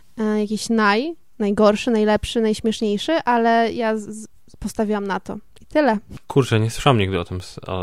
e, jakiś naj, najgorszy, najlepszy, najśmieszniejszy, ale ja postawiłam na to. I tyle. Kurczę, nie słyszałam nigdy o tym, o,